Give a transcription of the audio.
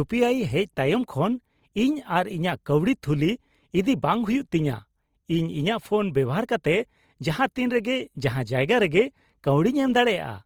ᱤᱭᱩᱯᱤᱟᱭ ᱦᱮᱡ ᱛᱟᱭᱚᱢ ᱠᱷᱚᱱ ᱤᱧ ᱟᱨ ᱤᱧᱟᱹᱜ ᱠᱟᱹᱣᱰᱤ ᱛᱷᱩᱞᱤ ᱤᱫᱤ ᱵᱟᱝ ᱦᱩᱭᱩᱜ ᱛᱤᱧᱟ ᱾ ᱤᱧ ᱤᱧᱟᱜ ᱯᱷᱳᱱ ᱵᱮᱵᱚᱦᱟᱨ ᱠᱟᱛᱮᱫ ᱡᱟᱦᱟᱛᱤᱱ ᱨᱮᱜᱮ ᱡᱟᱦᱟ ᱡᱟᱭᱜᱟ ᱨᱮᱜᱮ ᱠᱟᱹᱣᱰᱤᱧ ᱮᱢ ᱫᱟᱲᱮᱭᱟᱜᱼᱟ ᱾